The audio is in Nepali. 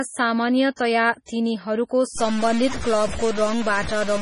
सामान्यतया तिनीहरूको सम्बन्धित क्लबको रङबाट